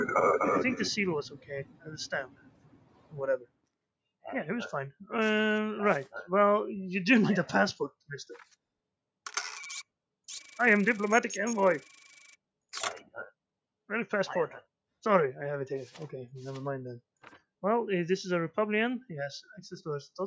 think the seal was okay, and the stamp whatever. Yeah, it was uh, fine. Uh, right. Uh, well, you do need a passport, mister. I am diplomatic envoy. Uh, Real passport. Sorry, I have it here. Okay, never mind then. Well, eh, this is a Republican. He has access to